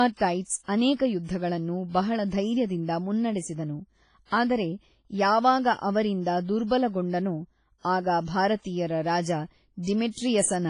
Eucratides ಅನೇಕ ಯುದ್ಧಗಳನ್ನು ಬಹಳ ಧೈರ್ಯದಿಂದ ಮುನ್ನಡೆಸಿದನು ಆದರೆ ಯಾವಾಗ ಅವರಿಂದ ದುರ್ಬಲಗೊಂಡನೊ ಆಗ ಭಾರತೀಯರ ರಾಜ ಡಿಮೆಟ್ರಿಯಸನ